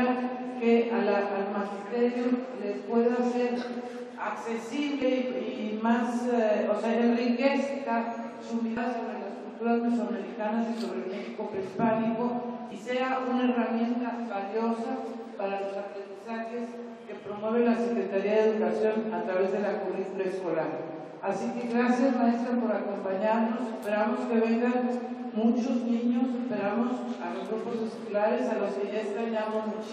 que al magisterio les pueda ser accesible y, más, eh, o sea, enriquezca su mirada sobre la mesoamericanas y sobre el México prehispánico y sea una herramienta valiosa para los aprendizajes que promueve la Secretaría de Educación a través de la currícula escolar. Así que gracias maestra por acompañarnos, esperamos que vengan muchos niños, esperamos a los grupos escolares, a los que ya extrañamos